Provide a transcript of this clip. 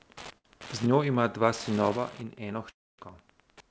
Z njo ima dva sinova in eno hčerko.